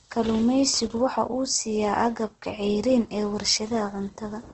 Kalluumaysigu waxa uu siiya agabka ceeriin ee warshadaha cuntada.